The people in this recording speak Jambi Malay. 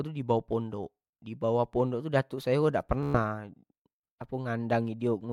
di bawah pondok, di bawah pondok ko datuk sayo tu dak pernah apo ngandangi diok